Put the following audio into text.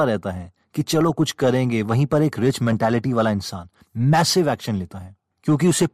रहता है कि चलो कुछ करेंगे वहीं पर एक रिच मेंटेलिटी वाला इंसान मैसिव एक्शन लेता है क्योंकि उसे